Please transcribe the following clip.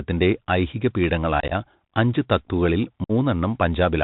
ഐഹിക പീഠങ്ങളായ അഞ്ച് തക്തുകളിൽ മൂന്നെണ്ണം പഞ്ചാബിലാണ്.